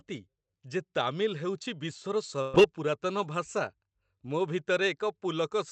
ଯେ ତାମିଲ ହେଉଛି ବିଶ୍ୱର ସର୍ବପୁରାତନ ଭାଷା, ମୋ ଭିତରେ ଏକ ପୁଲକ